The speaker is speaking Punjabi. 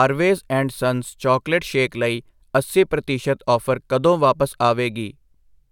Harveys and sons chocolate shake ਲਈ ਅੱਸੀ ਪ੍ਰਤੀਸ਼ਤ ਔਫਰ ਕਦੋਂ ਵਾਪਸ ਆਵੇਗੀ?